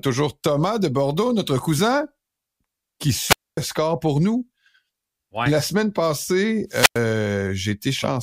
toujours Thomas de Bordeaux, notre cousin, qui suit le score pour nous. La semaine passée, euh, j'ai été chanceux.